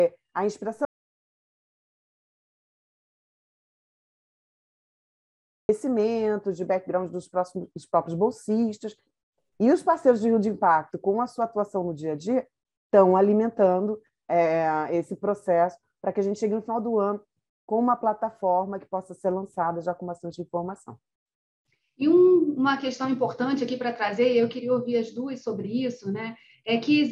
a inspiração conhecimento, de background dos, próximos, dos próprios bolsistas, e os parceiros de Rio de Impacto, com a sua atuação no dia a dia, estão alimentando é, esse processo para que a gente chegue no final do ano com uma plataforma que possa ser lançada já com bastante informação. E um, uma questão importante aqui para trazer, e eu queria ouvir as duas sobre isso, né? é que